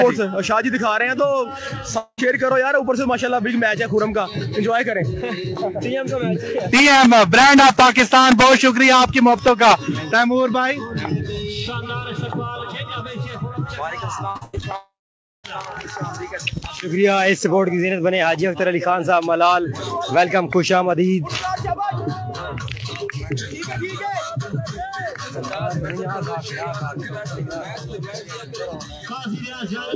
sports Shahji दिखा रहे हैं तो शेयर करो यार ऊपर से माशाल्लाह बिग मैच है खुरम का एंजॉय करें TM M brand of Pakistan बहुत शुक्रिया आपकी मोहब्बतों का तैमूर भाई शुक्रिया इस सपोर्ट की जीनत बने हाजी अख्तर अली खान साहब मलाल वेलकम खुश आमदीद